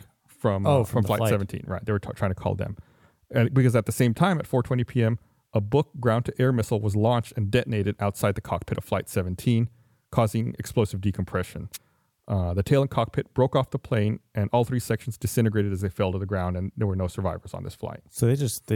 from oh, uh, from, from flight, flight, 17. Right, they were t- trying to call them and because at the same time at 4:20 p.m. a Buk ground-to-air missile was launched and detonated outside the cockpit of Flight 17, causing explosive decompression. Uh, the tail and cockpit broke off the plane, and all three sections disintegrated as they fell to the ground, and there were no survivors on this flight. So they just they